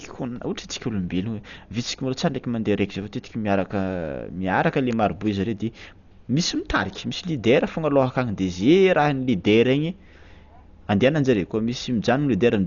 koa ohatra antsika olombelogno, vitsiky malôha tsary ndraiky mandeha araiky fa matetiky miaraka miaraka maroboe zare de misy mitariky, misy leader foagna alôha akagny de zay rahan'ny leader igny andianan-jare kôa misy mijanogno leader